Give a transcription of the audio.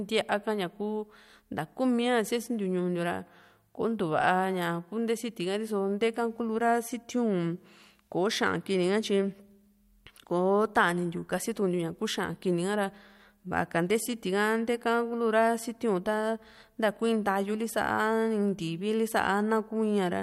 ntía ka ñaku ntakúmia siasíntiu ñuu ntiou ra kontuva ñá kú nté siti ka riso ntéka kulu ra sitiu´n kò´o xa´an kini ka tyi kotanintiu kasi tukuntiu ñá kú xa´an kini ha´ra va´a ka nté siti ka ntéka kulu ra sitiu´n tá ntaku in ntayu li sá´a ntivili sá a ntakuíña ra